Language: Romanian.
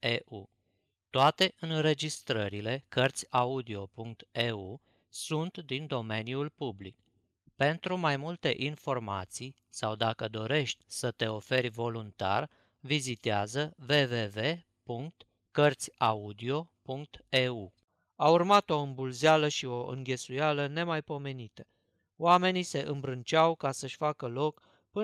Toate înregistrările cărțiaudio.eu sunt din domeniul public. Pentru mai multe informații sau dacă dorești să te oferi voluntar, vizitează www.cărțiaudio.eu. A urmat o îmbulzeală și o înghesuială nemaipomenite. Oamenii se îmbrânceau ca să-și facă loc până